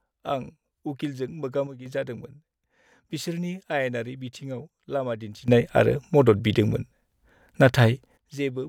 आं उकिलजों मोगामोगि जादोंमोन, बिसोरनि आयेनारि बिथिङाव लामा दिन्थिनाय आरो मदद बिदोंमोन, नाथाय जेबो